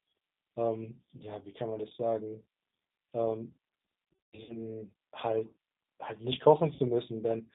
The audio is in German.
ähm, ja, wie kann man das sagen, ähm, diesem halt, halt nicht kochen zu müssen. Denn